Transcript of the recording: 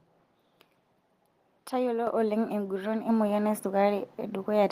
Tayiolo oleng enguton emoyian esukari edukuya